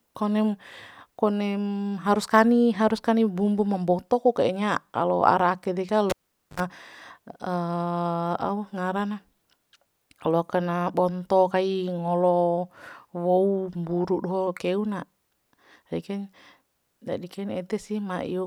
konem konem harus kani harus kani mbumbu ma mboto ku kek nya kalo ara ke deka loakuna au ngara na loaki na bonto kai ngolo wou mburu doho keu na eken ndadi kein ede sih ma iu